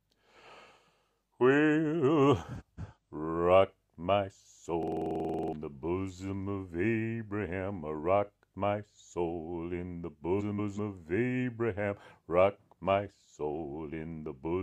We'll rock my soul in the bosom of Abraham. rock my soul in the bosom of Abraham. Rock my soul in the